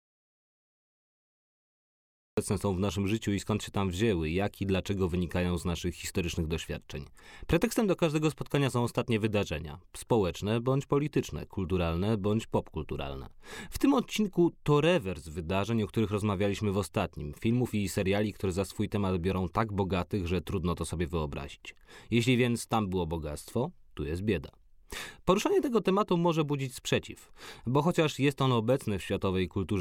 obecne są w naszym życiu i skąd się tam wzięły, jak i dlaczego wynikają z naszych historycznych doświadczeń. Pretekstem do każdego spotkania są ostatnie wydarzenia, społeczne bądź polityczne, kulturalne bądź popkulturalne. W tym odcinku to rewers wydarzeń, o których rozmawialiśmy w ostatnim, filmów i seriali, które za swój temat biorą tak bogatych, że trudno to sobie wyobrazić. Jeśli więc tam było bogactwo, tu jest bieda. Poruszanie tego tematu może budzić sprzeciw, bo chociaż jest on obecny w światowej kulturze